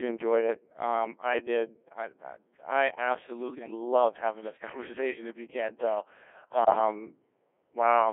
you enjoyed it. Um, I did. I, I, absolutely loved having this conversation, if you can't tell. Um, wow,